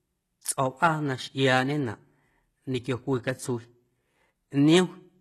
tsꞌo̱wꞌaa na xꞌiaaꞌñenaꞌ ñequio cwii catsuii, niom